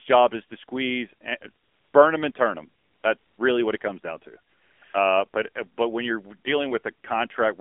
job is to squeeze and burn them and turn them. That's really what it comes down to. Uh, but uh, but when you're dealing with a contract